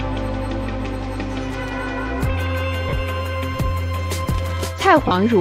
蔡黄汝